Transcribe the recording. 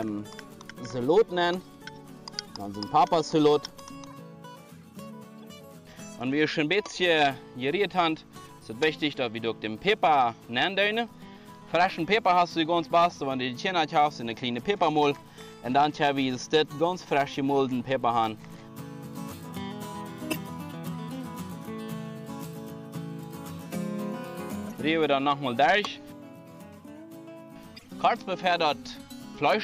ähm, Salat nennen, dann sind Papa-Salat. Wenn wir schon ein bisschen geriert haben, ist es wichtig, dass wir den Pepper nennen. Frischen Pepper hast du ganz best, wenn du die China in eine kleine Peppermüll. Und dann haben wir das ganz frische Mulden Pepper haben. drehen wir dann nochmal durch. Kurz bevor das Fleisch